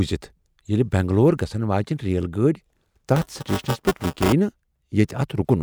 رُوزتھ یییٚلہ بنگلور گژھن واجیٚنۍ ریل گاڑی تتھ سٹیشنس پیٹھ رکییہ نہٕ ییٚتہ اتھ رکن